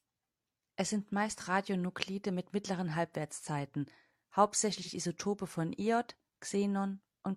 Es sind meist Radionuklide mit mittleren Halbwertszeiten, hauptsächlich Isotope von Iod, Xenon und